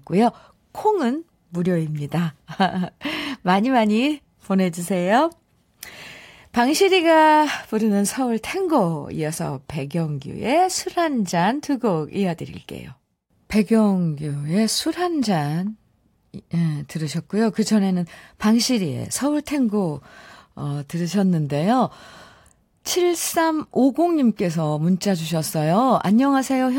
있고요. 콩은 무료입니다. 많이 많이 보내주세요. 방실이가 부르는 서울 탱고 이어서 백영규의 술 한잔두 곡 이어드릴게요. 백영규의 술 한잔 예, 들으셨고요. 그 전에는 방실이의 서울 탱고 어, 들으셨는데요. 7350님께서 문자 주셨어요. 안녕하세요,